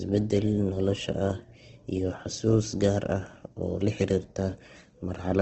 isbeddel nolosha ah iyo xasuus gaar ah oo la xiriirta marxalad